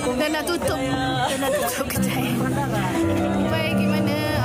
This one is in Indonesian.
dan nak tutup dan nak tutup kedai Mumbai gimana